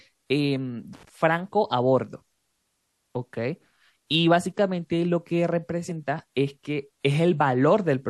em, franco a bordo. Ok. Y básicamente lo que representa es que es el valor del